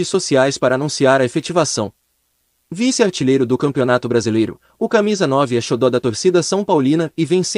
sociais para anunciar a efetivação. Vice-artilheiro do Campeonato Brasileiro, o camisa 9 é xodó da torcida São Paulina e vem